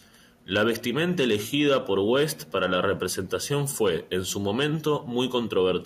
La vestimenta elegida por West para la representación fue, en su momento, muy controvertida.